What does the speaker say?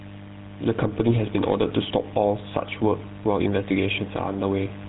the company has been ordered to stop all such work while investigations are under way